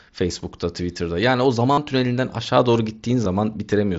Facebook'ta, Twitter'da. Yani o zaman tünelinden aşağı doğru gittiğin zaman bitiremiyorsun